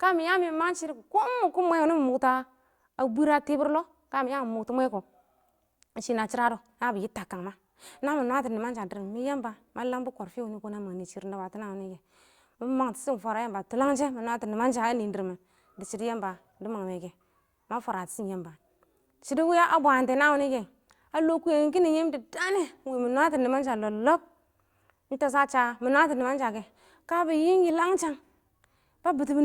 kamɪ ya, mɪ mɪ mang shɪrr kɔ, kɔ ɪng mʊkkɪn mwɛ mɪ mʊktɔ a bwɪr a tɪbɪr lɔ mɪ mʊktɔ mwɛkɔ ɪng shɪ na shɪradɔ nabi yɪttɔ a kangma namɪ nwatɔ nɪmansa a dɪrr mɪn, mɪ yamba ma lambɔ fɪn fɪnɛ wʊnɪ kɔn a mangnɪ shɪrr dɪ nabatɔ naan wɪnɪ kɛ, mɪ mang tɪshɪm fwara yamba tʊlashɪn, mɪ nwato nɪmansha a nɪɪn dɪrr mɪn dɪ shɪdɔ yamba dɪ mangme kɛ, ma fwaratɪshm yamba shɪdɔ wɪ ya bwaantɛ naan wɪnɪ kɛ a lɔ kʊyɛngɪ kɪ nɪ yɪm dɪ daan nɪyɛ kɪ, ɪng wɪ mɪ nwatɔ nɪmansha lɔb-lɔb, ɪng tɛshɔ a sha mɪ nwatɔ nɪmansha kɛ, ka bɪ yɪm yɪlangshang, ba bɪtɪ mɪnɛ